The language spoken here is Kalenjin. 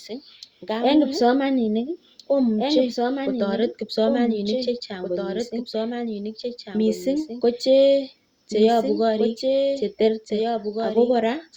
amuu eng kipsomaninik komuche kotoret chechang missing kochee abuu korik